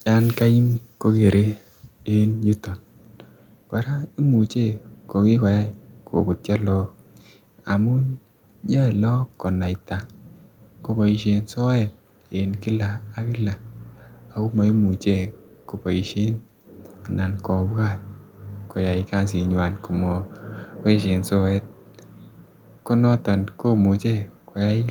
yon kaim kokere en yuton .Koraa imuche ko kikoyai kobutyo lok amun yoe lo konaita ko koboishen soet en kila ak kila akomoimuche koboishen anan kobwat koyai kasinywan komoboishen soet ko noton komuche koyai